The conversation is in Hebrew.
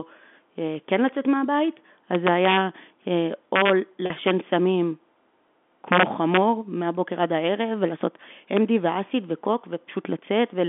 אה, כן לצאת מהבית, אז זה היה אה, או לעשן סמים כמו חמור מהבוקר עד הערב, ולעשות אמדי ואסיד וקוק, ופשוט לצאת